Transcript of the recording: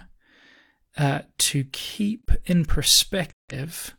uh, to keep in perspective